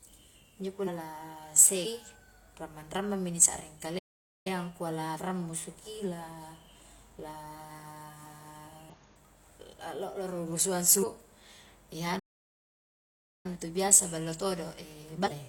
Injo punna la sekki, rammang-rammang mi ni sa'ring kalea angkua la rammusuki, la lo'loro urusua ansulu anu intu biasa ballo todo e balle,